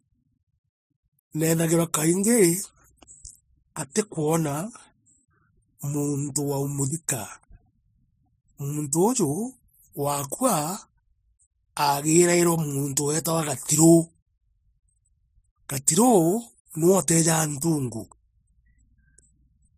neethagirwa kaingi, atikwona muntu wa umuthika. Muuntu uuju waakua aagirairwa muuntu weetawe gatiru. Gatiru niwe otejea ntungu